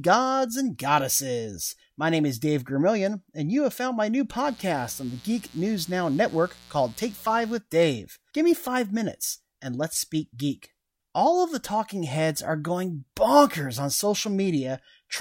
gods and goddesses. My name is Dave Vermillion, and you have found my new podcast on the Geek News Now network called Take Five with Dave. Give me five minutes and let's speak geek. All of the talking heads are going bonkers on social media